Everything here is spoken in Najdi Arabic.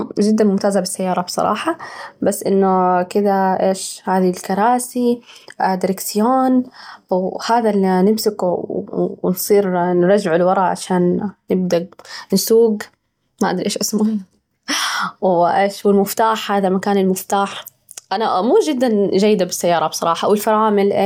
جدا ممتازة بالسيارة بصراحة، بس إنه كده إيش؟ هذي الكراسي، دركسيون، وهذا اللي نمسكه ونصير نرجعه لورا عشان نبدأ نسوج ما أدري إيش إسمه؟ وإيش هذا المفتاح، هذا مكان المفتاح، أنا مو جداً جيدة بالسيارة بصراحة، والفرامل